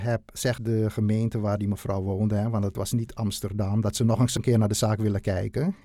heb, zegt de gemeente waar die mevrouw woonde, hè, want het was niet Amsterdam, dat ze nog eens een keer naar de zaak willen kijken.